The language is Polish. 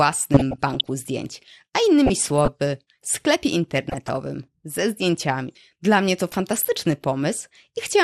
własnym banku zdjęć, a innymi słowy sklepie internetowym ze zdjęciami. Dla mnie to fantastyczny pomysł i chciałam